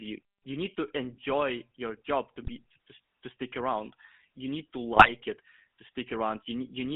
you. You need to enjoy your job to be to, to stick around. You need to like it to stick around. You you need